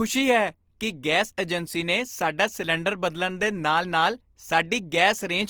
ਖੁਸ਼ੀ ਹੈ ਕਿ ਗੈਸ ਏਜੰਸੀ ਨੇ ਸਾਡਾ ਸਿਲੰਡਰ ਬਦਲਣ ਦੇ ਨਾਲ ਨਾਲ ਸਾਡੀ ਗੈਸ ਰੇਂਜ